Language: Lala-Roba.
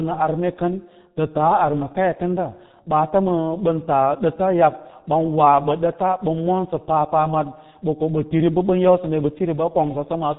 ma arme kən tə taa armekayara kənda, ɓaa ɓən taa ɗəta yab, ɓan wa ɓə ɗəta ɓən monsə papa mad ɓə ko ɓa’ tiri ɓə ɓən yausə mee ɓə tiriɓa kongsa smeaa